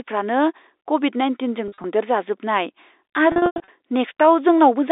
मानसिफ्रानो क'भिड नाइनटिनजों सन्देरजाजोबनाय आरो नेक्स्टआव जोंनावबो